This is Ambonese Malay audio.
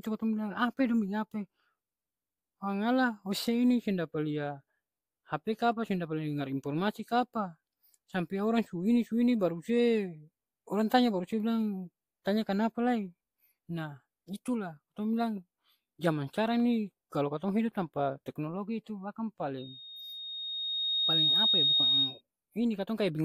itu katong bilang apa e, dong biking apa e. Wangala, ose ini seng dapa lia hp kapa, seng dapa dengar informasi kapa. Sampe orang su ini su ini baru se, orang tanya baru se bilang tanya kanapa lai. Nah, itulah tong bilang jaman skarang ni kalo katong hidup tanpa teknologi tu akang paleng, paleng apa e bukang ini, katong kaya